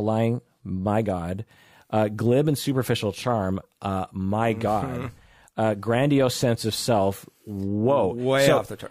lying. My God, uh, glib and superficial charm. Uh, my mm-hmm. God, uh, grandiose sense of self. Whoa, way so, off the charts.